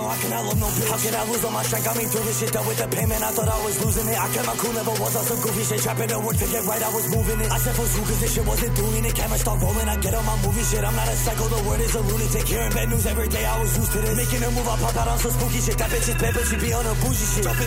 No, I cannot love no bitch How can I lose all my strength? Got me through this shit, dealt with the payment I thought I was losing it, I kept how cool never was, I some goofy shit Trapping at work to get right, I was moving it I said for you cause this shit wasn't doing it Camera start rolling, I get on my movie shit I'm not a psycho, the word is a lunatic Hearing bad news every day, I was used to this Making a move, I pop out on some spooky shit That bitch is bad, but she be on a bougie shit Dropping